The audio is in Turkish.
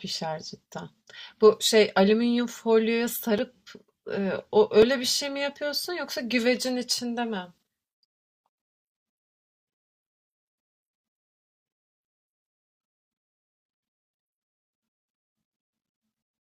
pişer cidden. Bu şey, alüminyum folyoya sarıp, eee, o öyle bir şey mi yapıyorsun yoksa güvecin içinde mi?